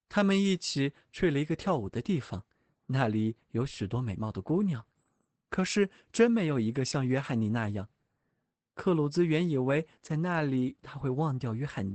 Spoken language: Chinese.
他们一起去了一个跳舞的地方，那里有许多美貌的姑娘，可是真没有一个像约翰尼那样。克鲁兹原以为在那里他会忘掉约翰